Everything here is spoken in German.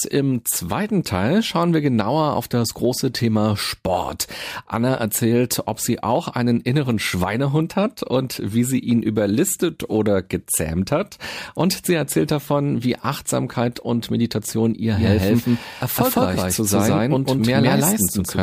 Im zweiten Teil schauen wir genauer auf das große Thema Sport. Anna erzählt, ob sie auch einen inneren Schweinehund hat und wie sie ihn überlistet oder gezähmt hat. Und sie erzählt davon, wie Achtsamkeit und Meditation ihr helfen, erfolgreich zu sein und mehr leisten zu können.